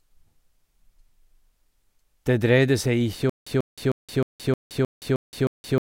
Det dreidde seg ikkje